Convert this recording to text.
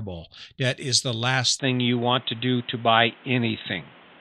debt is the last thing you want to do to buy anything?